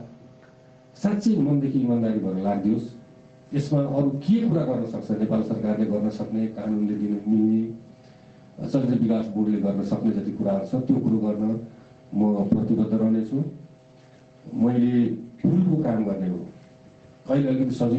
साँच्चै मनदेखि इमान्दारी भएर लाग्दियोस् यसमा अरू के कुरा गर्न सक्छ नेपाल सरकारले गर्न सक्ने कानुनले दिन मिल्ने चलचित्र विकास बोर्डले गर्न सक्ने जति कुराहरू छ त्यो कुरो गर्न म प्रतिबद्ध रहनेछु मैले फुलको काम गर्ने हो अहिले अलिकति सजिलो